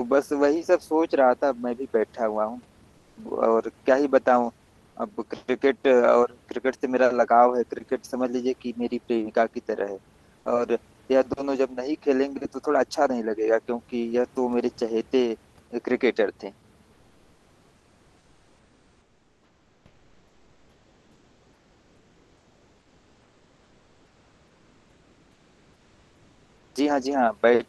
बस वही सब सोच रहा था मैं भी बैठा हुआ हूँ और क्या ही बताऊं अब क्रिकेट और क्रिकेट से मेरा लगाव है क्रिकेट समझ लीजिए कि मेरी प्रेमिका की तरह है और यह दोनों जब नहीं खेलेंगे तो थोड़ा अच्छा नहीं लगेगा क्योंकि यह तो मेरे चहेते क्रिकेटर थे जी हाँ जी हाँ